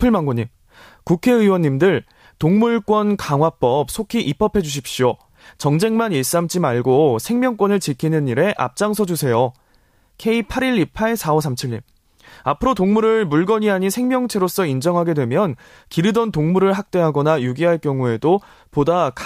애플망고님, 국회의원님들 동물권 강화법 속히 입법해 주십시오. 정쟁만 일삼지 말고 생명권을 지키는 일에 앞장서 주세요. K81284537님. 앞으로 동물을 물건이 아닌 생명체로서 인정하게 되면 기르던 동물을 학대하거나 유기할 경우에도 보다